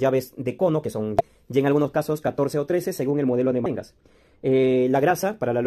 llaves de cono, que son y en algunos casos 14 o 13 según el modelo de tengas. Eh, la grasa para la